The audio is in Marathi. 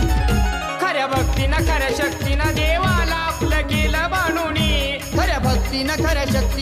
खऱ्या भक्तीनं खऱ्या शक्तीनं देवाला आपलं केलं बाणून खऱ्या भक्तीनं खऱ्या शक्तीनं